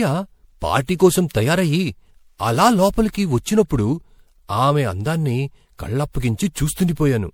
Party కోసం తయారయ్యి, అలా లోపలికి వచ్చినప్పుడు, ఆమె అందాన్ని కళ్ళప్పగించి చూస్తుండిపోయాను.